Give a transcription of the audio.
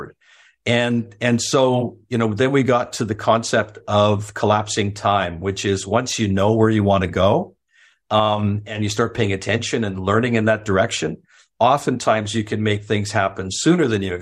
And, and so, you know, then we got to the concept of collapsing time, which is once you know where you want to go, um, and you start paying attention and learning in that direction, oftentimes you can make things happen sooner than you